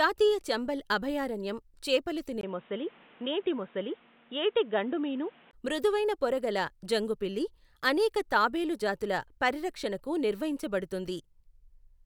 జాతీయ చంబల్ అభయారణ్యం చేపలు తినే మొసలి, నీటి మొసలి, ఏటి గండుమీను, మృదువైన పొర గల జంగుపిల్లి, అనేక తాబేలు జాతుల పరిరక్షణకు నిర్వహించబడుతుంది.